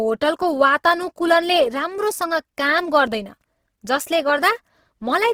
होटलको वातानुकूलनले राम्रोसँग काम गर्दैन जसले गर्दा मलाई